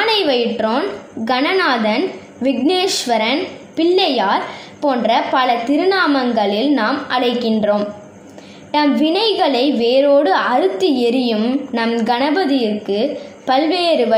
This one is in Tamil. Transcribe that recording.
பானை வயிற்றோன் கணநாதன் விக்னேஸ்வரன் பிள்ளையார் போன்ற பல திருநாமங்களில் நாம் அழைக்கின்றோம் நம் வினைகளை வேரோடு அறுத்து எரியும் நம் கணபதியிற்கு பல்வேறு